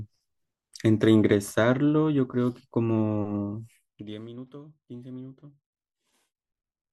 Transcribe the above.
Entre ingresarlo, yo creo que como 10 minutos, 15 minutos.